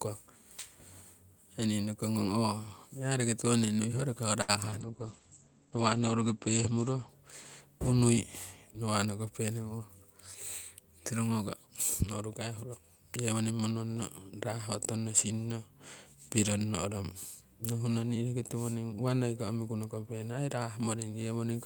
tukong impa nii tokogong oho nii aii roki tiwoning nui horoki ho rahah nukong. Nawa' nouriki pehmuro unui nawa' nokope nong tirugoko nouruki aii huro yewoning monongno raho tongno singnong, pirong nohrong nokung nong nii roki tiwoning uwa noi ko omiku nokope nong aii rah moring yewoningko